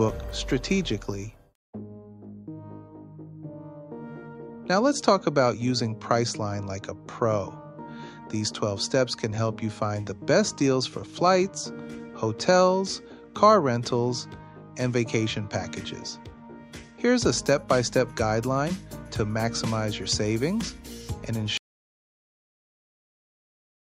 book strategically. Now let's talk about using Priceline like a pro. These 12 steps can help you find the best deals for flights, hotels, car rentals, and vacation packages. Here's a step-by-step guideline to maximize your savings and ensure